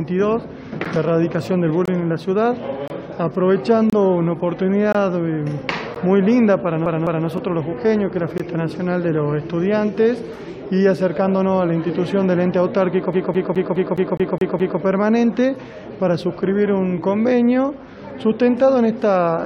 de erradicación del bullying en la ciudad, aprovechando una oportunidad eh, muy linda para nosotros los jujeños, que es la Fiesta Nacional de los Estudiantes, y acercándonos a la institución del ente autárquico permanente para suscribir un convenio sustentado en esta